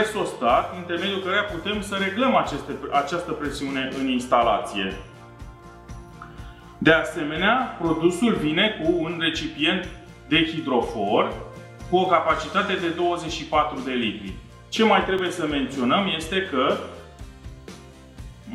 presostat, prin intermediul căruia putem să reglăm aceste, această presiune în instalație. De asemenea, produsul vine cu un recipient de hidrofor cu o capacitate de 24 de litri. Ce mai trebuie să menționăm este că